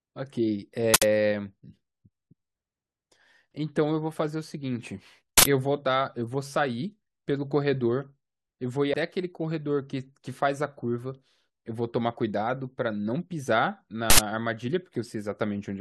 Ok. É, Então eu vou fazer o seguinte: eu vou dar, eu vou sair pelo corredor, eu vou ir até aquele corredor que, que faz a curva. Eu vou tomar cuidado para não pisar na armadilha, porque eu sei exatamente onde